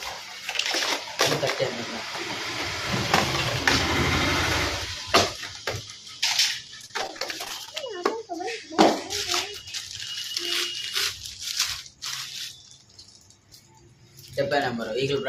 thirty mm డెబ్బై number eagle